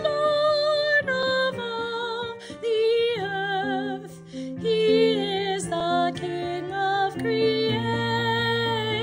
Lord of all the earth. He is the King of creation.